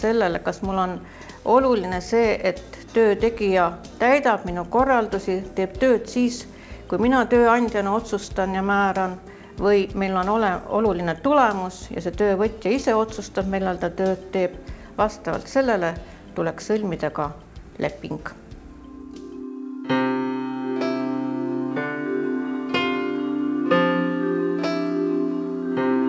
sellele, kas mul on oluline see, et töö tegija täidab minu korraldusi, teeb tööd siis kui mina tööandjana otsustan ja määran või meil on ole, oluline tulemus ja see töövõtja ise otsustab, millal ta tööd teeb, vastavalt sellele tuleks sõlmida ka leping